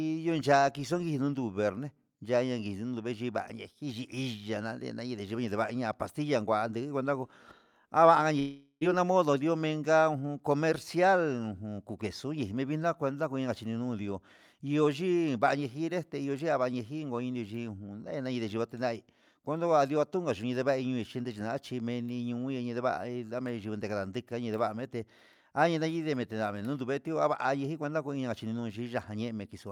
ndundakii xuun indun du verne'e yayañu vexhi va'a ndejiyi iña nachivaña ña pastilla nguande nguenda ngo ava no'o namodo ndiomenka comercial ujun, kexuni ndia cuenta kuenda xhinuu ndi'ó iho yii vanie yinré este nrio naniji nuyini enuu ndu achinai nduga yio natun nicheni chiai chinió teñii ndeva mete ahide mi nimete añindenu nikani mete ndametio va vai ji cuenta kuu iña nachuinuu yuyeme jexu'a.